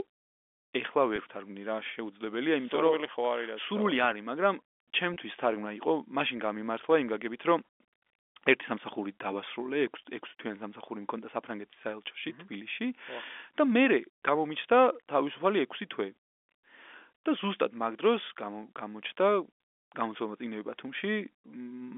ეხლა ვერ ვთარგმნი რა შეუძლებელია იმიტომ რომ სრული ხო არის რა სრული არის მაგრამ ჩემთვის თარგმნა იყო მაშინ გამიმართლა იმ გაგებით რომ ერთი სამსახური დავასრულე 6 6 თვიანი სამსახური მქონდა საფრანგეთის საელჩოში თბილისში და მე გამომიჩდა თავისუფალი 6 თვე და ზუსტად მაგ დროს გამომიჩდა გამოცხადება წინები ბათუმში